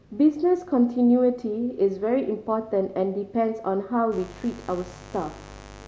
business continuity is very important and depends on how we treat our staff